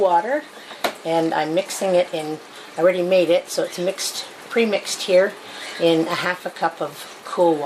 water and I'm mixing it in, I already made it, so it's mixed, pre-mixed here in a half a cup of cool